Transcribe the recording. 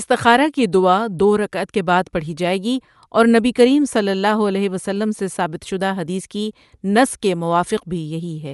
استخارہ کی دعا دو رکعت کے بعد پڑھی جائیگی اور نبی کریم صلی اللہ علیہ وسلم سے ثابت شدہ حدیث کی نص کے موافق بھی یہی ہے۔